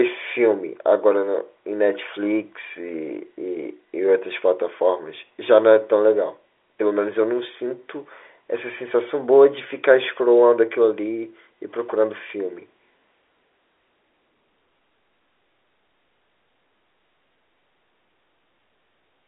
filme agora no, em Netflix e, e, e outras plataformas já não é tão legal. Pelo menos eu não sinto essa sensação boa de ficar scrollando aquilo ali e procurando filme.